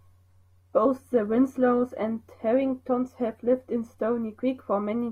Both the Winslows and Harringtons have lived in Stony Creek for many